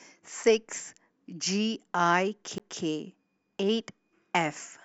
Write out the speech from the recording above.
six G I K eight F